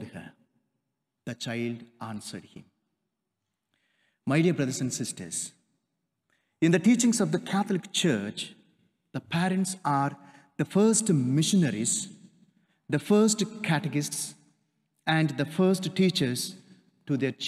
her. The child answered him. My dear brothers and sisters, in the teachings of the Catholic Church, the parents are the first missionaries, the first catechists, and the first teachers to their